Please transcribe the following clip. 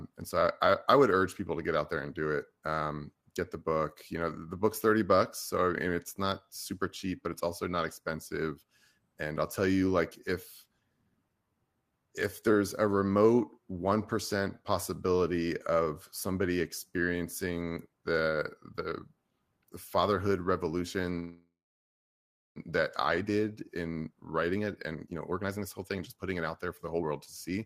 and so I, I would urge people to get out there and do it. Um, get the book. You know, the book's 30 bucks. So I mean, it's not super cheap, but it's also not expensive. And I'll tell you, like, if if there's a remote 1% possibility of somebody experiencing the the fatherhood revolution that I did in writing it and you know organizing this whole thing and just putting it out there for the whole world to see,